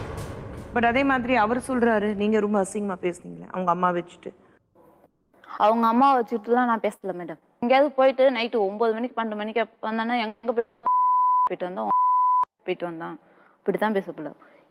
but அதே மாதிரி அவர் சொல்கிறாரு நீங்கள் ரொம்ப அசிங்கமாக பேசுனீங்களே அவங்க அம்மா வச்சுட்டு அவங்க அம்மா வச்சுட்டுலாம் நான் பேசல மேடம் எங்கேயாவது போயிட்டு நைட்டு ஒம்பது மணிக்கு பன்னெண்டு மணிக்கு வந்தேன்னா எங்கே போயிட்டு வந்தோம் போயிட்டு வந்தான் இப்படி தான் பேசப்படல